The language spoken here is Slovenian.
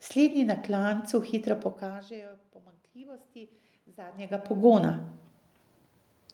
Slednji na klancu hitro pokažejo pomanjkljivosti zadnjega pogona,